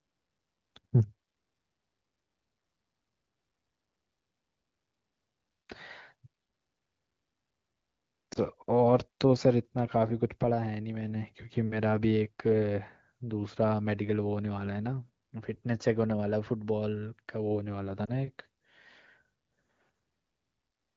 हम्म। तो और तो सर इतना काफी कुछ पढ़ा है नहीं मैंने क्योंकि मेरा भी एक अ, दूसरा मेडिकल वो होने वाला है ना फिटनेस चेक होने वाला है, फुटबॉल का वो होने वाला था ना एक